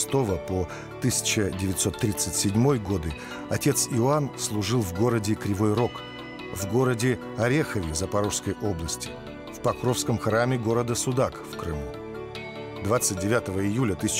по 1937 годы отец Иоанн служил в городе Кривой Рог, в городе Орехове Запорожской области, в Покровском храме города Судак в Крыму. 29 июля